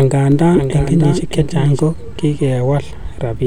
Angandan, en kenyisiek chechang ko kikewal rabinik.